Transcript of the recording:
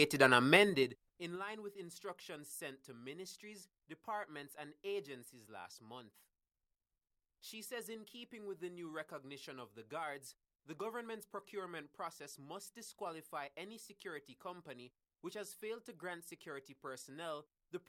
and amended in line with instructions sent to ministries, departments, and agencies last month. She says, in keeping with the new recognition of the guards, the government's procurement process must disqualify any security company which has failed to grant security personnel the